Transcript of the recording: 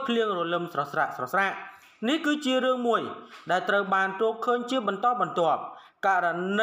ភ្លៀងរលឹមស្រស្រាក់ស្រស្រាក់នេះគឺជារឿងមួយដែលត្រូវបានទោសឃើញជាបន្តបន្ទាប់ករណ